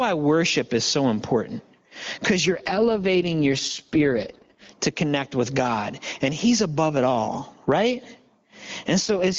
why worship is so important, because you're elevating your spirit to connect with God, and He's above it all, right? And so, as